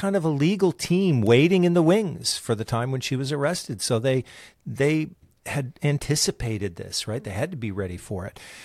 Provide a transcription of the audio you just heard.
kind of a legal team waiting in the wings for the time when she was arrested. So they they had anticipated this, right? They had to be ready for